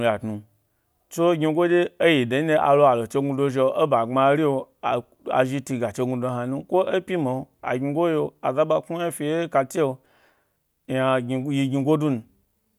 yatnu tso, gnigo ɗye e de nɗye alo alo chegnu zhi’o, e ba gbmari’o a, a zhiti ga, chegnudo yna num, ko e pyimi’o agni go yi’o aza ɓa knuya fi e kate’o, yi gni go chin